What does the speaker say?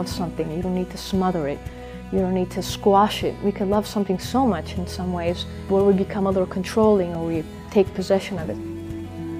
something. You don't need to smother it. You don't need to squash it. We can love something so much in some ways where we become a little controlling or we take possession of it.